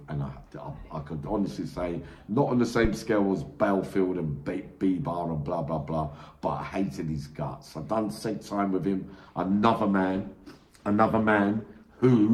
and I, I, I could honestly say, not on the same scale as Bellfield and B- Bieber blah, blah, blah. But I hated his guts. I done spent time with him. Another man, another man who